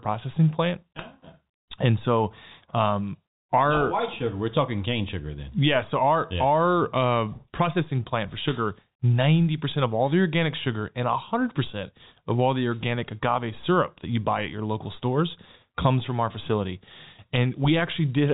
processing plant, and so um, our Not white sugar. We're talking cane sugar then. Yeah. So our yeah. our uh, processing plant for sugar 90% of all the organic sugar and 100% of all the organic agave syrup that you buy at your local stores comes from our facility. And we actually did a